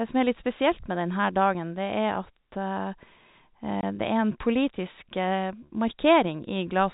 Det som er litt spesielt med den her dagen, det er at det er en politisk markering i Glasgow